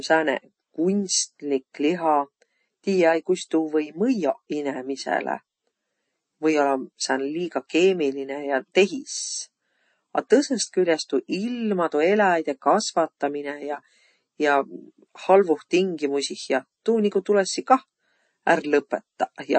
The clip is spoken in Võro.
sääne kunstlik liha, tiiä-ei, kuis tuu või mõjjoq inemisele. Või-ollaq om sääne liiga keemiline ja tehis. A tõsõst külest tuu ilmadu eläjide kasvataminõ ja ja halvuh tingimuisih ja tuu niguq tulõssiq kah ärq lõpõtaq ja